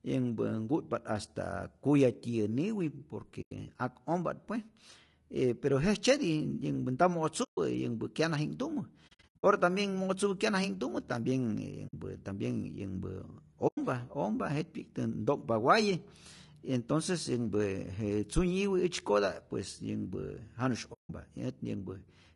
yänhpä nku'tpa't hasta kuyatyiyä niwi por que ak'ompa't pue, e pero jejtzyeti, yänhpä nta mo'tzupä yänhpä kyanaji'knhtumä, ora tambien mo'tzupä kyanaji'knhtumä tambien yänhpä tambien yänhpä ompa, ompa jetpyi'ktä nto'nhpa waye, entonces yänhpä je tzunyiwi ätzy'kota pues yänhpä janusy ompa, ät yänhpä